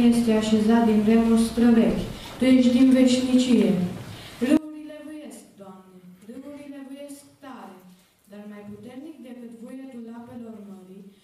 este așezat din vremuri străvechi. Tu ești din veșnicie. Râurile voiesc, Doamne, râurile voiesc tare, dar mai puternic decât voietul apelor mării,